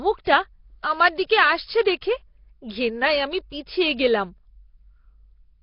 শামুকটা আমার দিকে আসছে দেখে ঘেন্নায় আমি পিছিয়ে গেলাম!